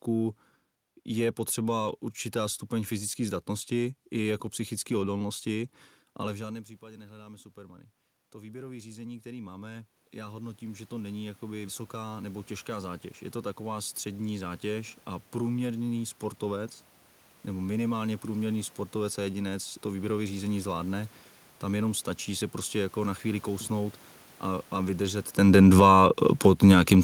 pluku je potřeba určitá stupeň fyzické zdatnosti i jako psychické odolnosti, ale v žádném případě nehledáme supermany. To výběrové řízení, který máme, já hodnotím, že to není jakoby vysoká nebo těžká zátěž. Je to taková střední zátěž a průměrný sportovec, nebo minimálně průměrný sportovec a jedinec to výběrové řízení zvládne. Tam jenom stačí se prostě jako na chvíli kousnout a, a vydržet ten den, dva pod nějakým tlakem.